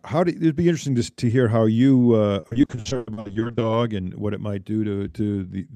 how do it'd be interesting to, to hear how you uh, are you concerned about your dog and what it might do to to the